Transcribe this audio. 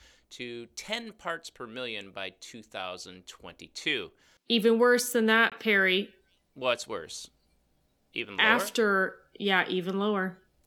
to 10 parts per million by 2022. Even worse than that, Perry. What's worse? Even lower? After, yeah, even lower.